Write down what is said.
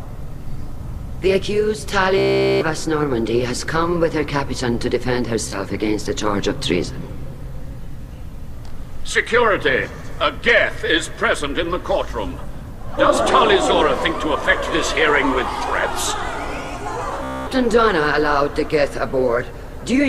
The accused Talia of Normandy has come with her captain to defend herself against the charge of treason. Security! A Geth is present in the courtroom. Does Tali'Zorah think to affect this hearing with threats? Captain Donna allowed the Geth aboard. Do you